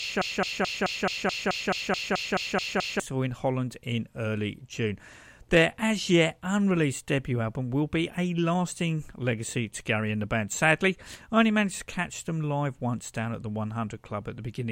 Festival in Holland in early June. Their as yet unreleased debut album will be a lasting legacy to Gary and the band. Sadly, I only managed to catch them live once down at the 100 Club at the beginning